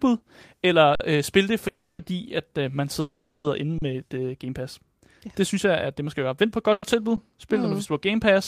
eller øh, spille det, fordi at øh, man sidder inde med et øh, Game Pass. Ja. Det synes jeg, at det man skal gøre. Vent på et godt tilbud, spil mm. det, hvis du har Game Pass.